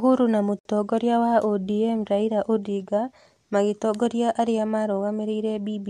Uhuru na mũtongoria wa ODM Raila Odinga magĩtongoria arĩa marũgamĩrĩire